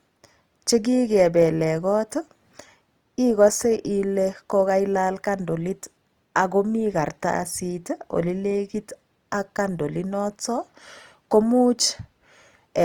chekikebele kot ikose ile kokailal kandolit akomi karatasit ole lekit ak kandolit noto komuch